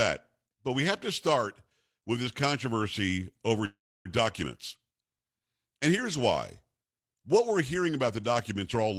that. But we have to start with this controversy over documents. And here's why. What we're hearing about the documents are all